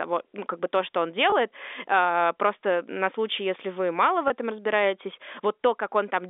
того, ну, как бы то, что он делает. А, просто на случай, если вы мало в этом разбираетесь, вот то, как он там